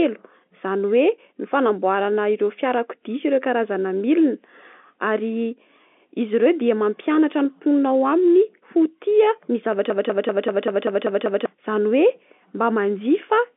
Izany hoe ny fanamboarana ireo fiarakodia sy karazana milina. Ary izy ireo dia mampianatra ny mponina ao aminy ho tia ny zavatra Izany hoe mba manjifa